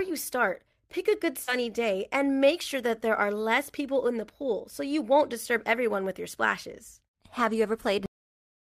you start, pick a good sunny day and make sure that there are less people in the pool so you won't disturb everyone with your splashes. Have you ever played